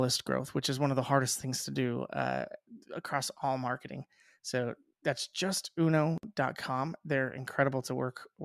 list growth, which is one of the hardest things to do uh, across all marketing. So that's just uno.com. They're incredible to work